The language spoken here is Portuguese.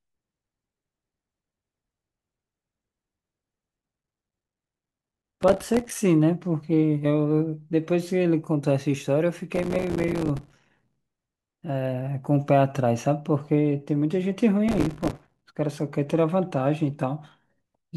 Pode ser que sim, né? Porque eu, eu- depois que ele contou essa história, eu fiquei meio, meio. é, com o pé atrás, sabe? Porque tem muita gente ruim aí, pô. Os caras só querem tirar vantagem e tal. Às